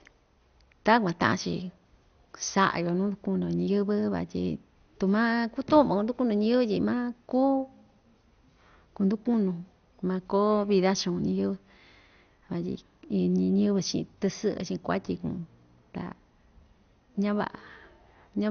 takuan ta'an‑chi sa'a‑yo nuu ndukunun‑yo ñiyɨ́vɨ vatyi tu maa kundukunun‑yo ñiyɨ́vɨ tyi makuu kundukunun makoo vida chiun ñiyɨ́vɨ vatyi iin ñi ñɨvɨ chi'in tɨsɨ'ɨ chi'in kuatyi kun ta ña‑va'a